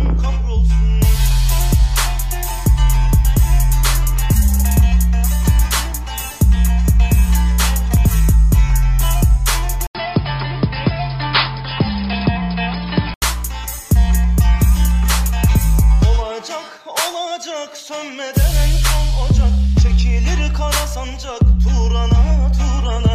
sönmeden tam ocak Çekilir kara sancak Turana turana